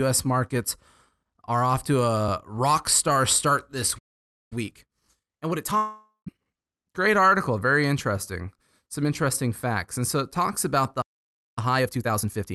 US markets are off to a rock star start this week. And what it talks Great article, very interesting. Some interesting facts. And so it talks about the high of 2015. Hey,